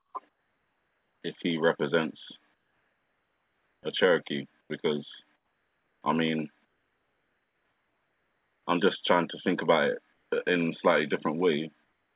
if he represents a Cherokee because I mean I'm just trying to think about it in a slightly different way